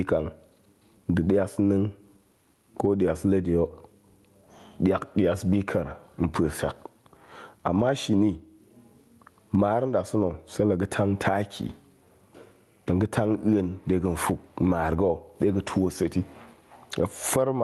nkang, nda̱ nias neng, ko a nias lede o, niak, nias bi ƙer npueshak. ama shini, maar nɗasa̱na̱, se la ga̱ tang taki, tong ga̱ tang a̱en de ga̱n fuk nmaar ga̱ ɗe ga̱ tuu set i. muop fa̱er